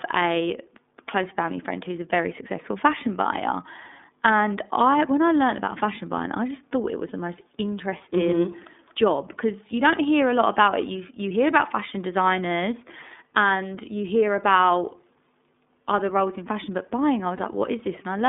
a close family friend who's a very successful fashion buyer, and I when I learned about fashion buying, I just thought it was the most interesting mm-hmm. job because you don't hear a lot about it. You you hear about fashion designers, and you hear about other roles in fashion, but buying, I was like, what is this? And I